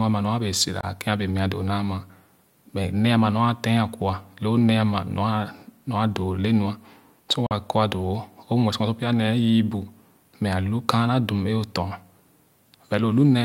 mɔa. ama bee sira ken abɛɛ meah doo naa ma but nee ama nyo a ten akwɔ loo nee ama nɔa doo lenu sor waa kɔ doo wo o muɛ kɔ sor pya nee o yü bu mɛ alu kaana dum eo tɔn mɛ le o lu nee